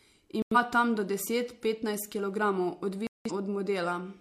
Ima tam do deset, petnajst kilogramov, odvisno od modela.